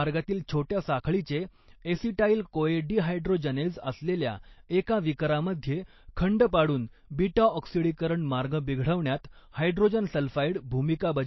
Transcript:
मार्गातील छोट्या साखळीचे एसिटाइल कोए डिहायड्रोजनेज असलेल्या एका विकरामध्ये खंड पाडून बीटा ऑक्सिडीकरण मार्ग बिघडवण्यात, हायड्रोजन सल्फाइड भूमिका